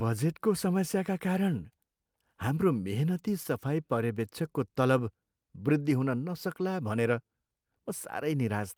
बजेटको समस्याका कारण हाम्रो मेहनती सफाई पर्यवेक्षकको तलब वृद्धि हुन नसक्ला भनेर म सारै निराश